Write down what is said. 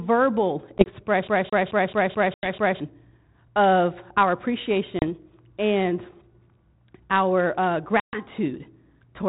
verbal expression of our appreciation and our uh, gratitude towards